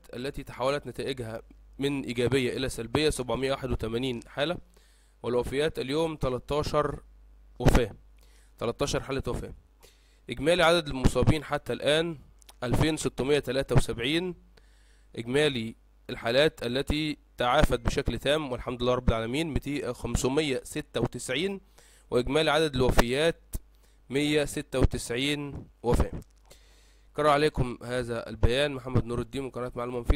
التي تحولت نتائجها من إيجابية إلى سلبية 781 حالة والوفيات اليوم 13 وفاة 13 حالة وفاة إجمالي عدد المصابين حتى الآن 2673 إجمالي الحالات التي تعافت بشكل تام والحمد لله رب العالمين 596 وإجمالي عدد الوفيات 196 وفاة كرر عليكم هذا البيان محمد نور الدين من قناة معلومة